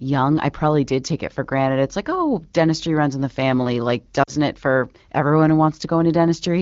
young, I probably did take it for granted. It's like, oh, dentistry runs in the family. Like, doesn't it for everyone who wants to go into dentistry?